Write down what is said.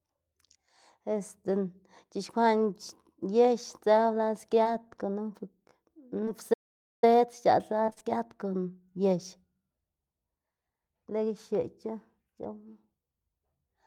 Este c̲h̲ixkwaꞌná yex sdzëwu las giat gunu nup zed xc̲h̲aꞌts las giat kon yex leꞌy xiuc̲h̲u c̲h̲owmu